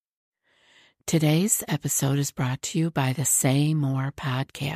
Today's episode is brought to you by the Say More podcast.